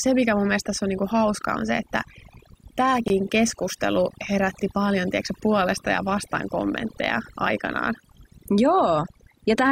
se, mikä mun mielestä tässä on niinku hauskaa, on se, että tämäkin keskustelu herätti paljon tiedätkö, puolesta ja vastaan kommentteja aikanaan. Joo, ja